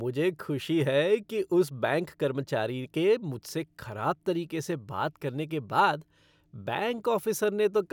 मुझे खुशी है कि उस बैंक कर्मचारी के मुझसे खराब तरीके से बात करने के बाद, बैंक ऑफ़िसर ने तो